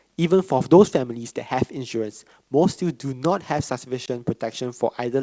even for those families that have insurance most still do not have sufficient protection for either